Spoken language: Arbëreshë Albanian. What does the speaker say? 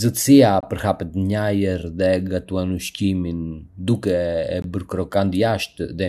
Nxehtësia përhapet në ajër dhe gatuan ushqimin, duke e bërë krokant jashtë dhe